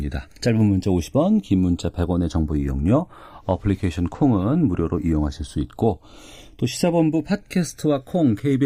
짧은 문자 50원, 긴 문자 100원의 정보 이용료, 어플리케이션 콩은 무료로 이용하실 수 있고 또 시사본부 팟캐스트와 콩 KBS